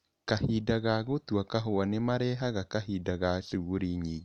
Kahinda ka gũtua kahũa nĩmarehaga kahinda ga cuguri nyingĩ.